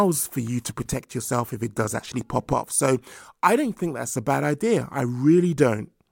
for you to protect yourself if it does actually pop off. So I don't think that's a bad idea. I really don't.